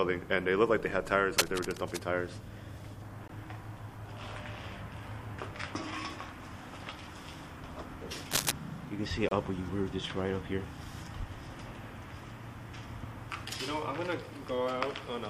building and they looked like they had tires like they were just dumping tires You can see up when you groove this right up here. You know, I'm gonna go out on a